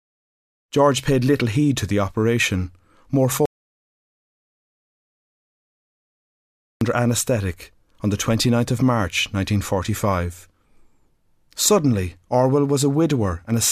George paid little heed to the operation, more focused under anaesthetic on the 29th of March 1945. Suddenly, Orwell was a widower and a